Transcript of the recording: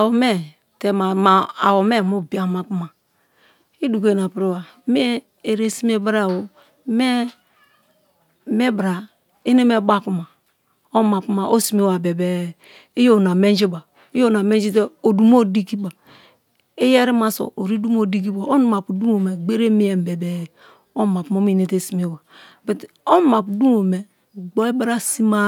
Awome te ma ma awo ome mu bi̠ana̠ ku̠ma i̠ du̠go īna pi̠ri̠ba mie ere si̠me bara-o mie mi bra eneme ba-a kuma onimapu ma osi̠me wa bebe-e i orina menjiba. i orina menji te odumo di̠ki̠ba i̠yeri̠ ma so ori-i dumo di̠ki̠ba onima pu dumo me gbere mie bebe-e ani̠ mapu ma o ene te simeba but animapu dumo me gboru bra sima-a